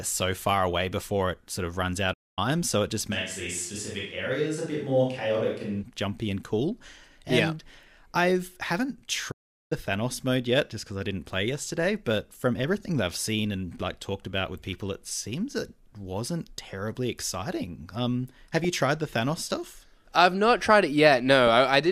so far away before it sort of runs out time. So it just makes these specific areas a bit more chaotic and jumpy and cool. And yeah I've haven't tried the Thanos mode yet, just because I didn't play yesterday. But from everything that I've seen and like talked about with people, it seems it wasn't terribly exciting. Um, have you tried the Thanos stuff? I've not tried it yet. No, I, I did